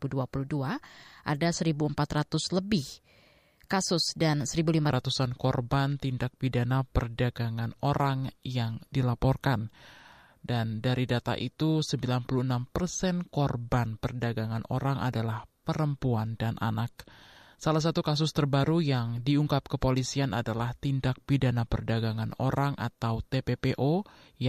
2022 ada 1.400 lebih kasus dan 1.500-an korban tindak pidana perdagangan orang yang dilaporkan. Dan dari data itu, 96 persen korban perdagangan orang adalah perempuan dan anak. Salah satu kasus terbaru yang diungkap kepolisian adalah tindak pidana perdagangan orang atau TPPO